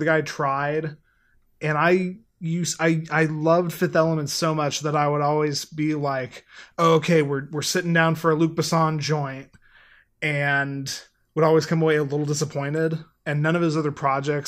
the guy tried, and I use I, I loved Fifth Element so much that I would always be like, oh, okay, we're we're sitting down for a Luc Besson joint and would always come away a little disappointed. And none of his other projects